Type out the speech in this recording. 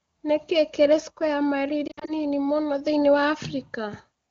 Nĩ kĩĩ kĩrĩ square mile iria nini mũno thĩinĩ wa Afrika